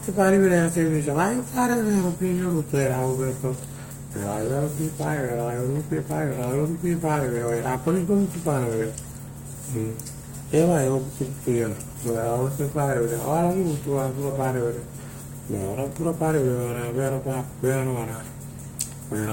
vateparivere eake vi osia va aio parevere vearopie era ovuveoto ora ragai oruopiepareveira, ra ra vearopieparevere ora ragai roru piepare vere oia rapa ruipa rutu paraveira evaia evo pitapita ia oaia ragai oruopiepa veira, oaravu rutu ora puraparevere, orarapu raparevere.